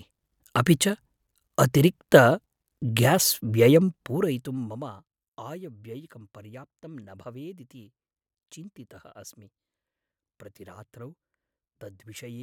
अपि च अतिरिक्तग्यास्व्ययं पूरयितुं मम आयव्ययिकं पर्याप्तं न भवेदिति चिन्तितः अस्मि, प्रतिरात्रौ तद्विषये